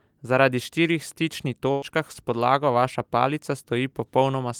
Zaradi štirih stični točkah s podlago vaša palica stoji popolnoma